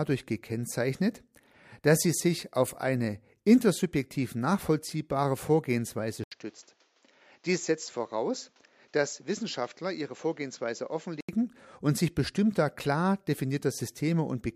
dadurch gekennzeichnet, dass sie sich auf eine intersubjektiv nachvollziehbare Vorgehensweise stützt. Dies setzt voraus, dass Wissenschaftler ihre Vorgehensweise offenlegen und sich bestimmter klar definierter Systeme und